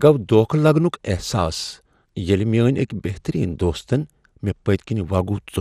گوٚو دھوکہ لگنک احساس ییٚلہ میٲنۍ أکۍ بہترین دوستن مےٚ پٔتۍ کنۍ وگُو